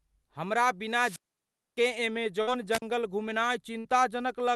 हमरा एमेजॉन जंगल घुमनाइ चिन्ताजनक